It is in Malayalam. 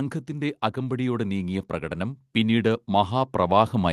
സംഘത്തിന്റെ അകമ്പടിയോടെ നീങ്ങിയ പ്രകടനം പിന്നീട് മഹാ പ്രവാഹമായി മാറി